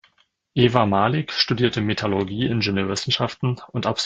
Ewa Malik studierte Metallurgie-Ingenieurwissenschaften und